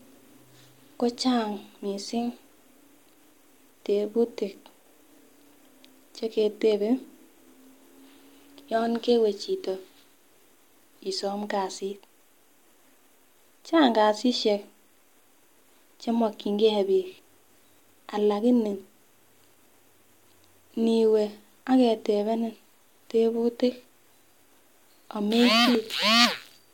kocheng missing teputik cheketebe yon kewe chito isome kasit Chang kasishek chemokingee bik lakini niwee ak ketepenin teputik amesir